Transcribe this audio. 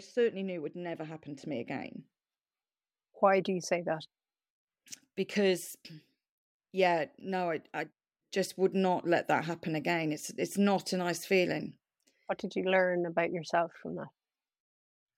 certainly knew it would never happen to me again. Why do you say that? Because, yeah, no, I, I just would not let that happen again. It's it's not a nice feeling. What did you learn about yourself from that?